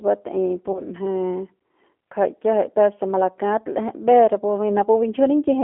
bat'ei punje ngjai kiajai peuk se malakat l'eje mbe rapu napu bingjiu nigiji